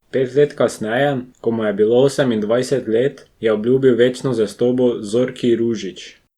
Pet let kasneje, ko mu je bilo osemindvajset let, je obljubil večno zvestobo Zorki Ružić.